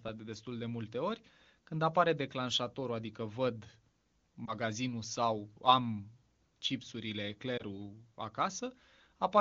de destul de multe ori, când apare declanșatorul, adică văd magazinul sau am chipsurile, eclerul acasă, apare